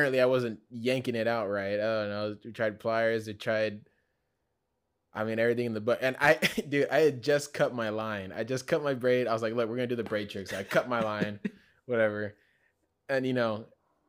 I wasn't yanking it out right. I don't know. We tried pliers. We tried. I mean everything in the butt. And I, dude, I had just cut my line. I just cut my braid. I was like, look, we're gonna do the braid trick. So I cut my line, whatever. And you know,